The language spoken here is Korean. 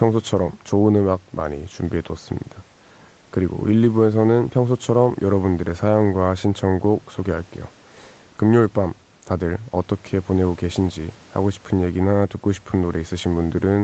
평소처럼 좋은 음악 많이 준비해뒀습니다. 그리고 1, 2부에서는 평소처럼 여러분들의 사연과 신청곡 소개할게요. 금요일 밤 다들 어떻게 보내고 계신지 하고 싶은 얘기나 듣고 싶은 노래 있으신 분들은